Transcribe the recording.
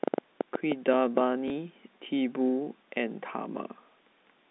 Keeravani Tipu and Tharman